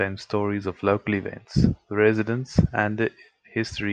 stories of local events, the residents and history